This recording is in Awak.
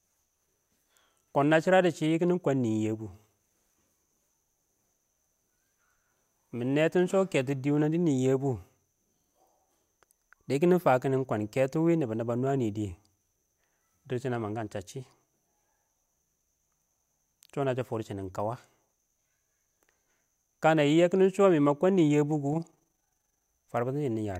kɔn nə shɪrədɔ shɪ kɪ nɪ kɔɔn yebʊ, mɪ nɛtɪn shɔ kɛtɛ dɪ kɪnɪ kɔɔn kɛtʊ wɪnɪ bɔ bə nwɛnɪ dɪ dʊrshɪn ə mən kəm chasshɪ shɔ nə shɪ fərkɔtʊ shɪ nɪn kəwə, kə mɪ nɪ yɛkɪnɪ shɔ mɪ mɪ kɔɔn nɪɪn yebʊ kʊ fərbɪtɪn shɪn nɪ yə